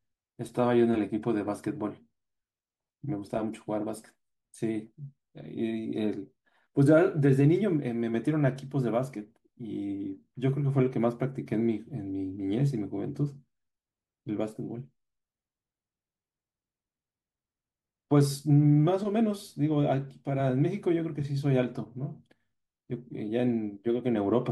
Estaba yo en el equipo de básquetbol. Me gustaba mucho jugar básquet. Sí. Y el, pues ya desde niño me me metieron a equipos de básquet y yo creo que fue lo que más practiqué en mi, en mi niñez y mi juventud, el básquetbol. Pues mm, más o menos, digo, aquí para en México yo creo que sí soy alto, ¿no? Yo, eh, ya en- yo creo que en Europa,